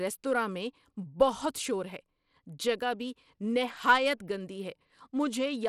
restaurant میں بہت شور ہے، جگہ بھی نہایت گندی ہے، مجھے